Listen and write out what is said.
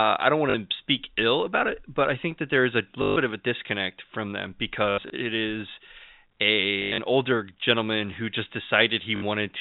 uh, I don't want to speak ill about it, but I think that there is a little bit of a disconnect from them because it is a an older gentleman who just decided he wanted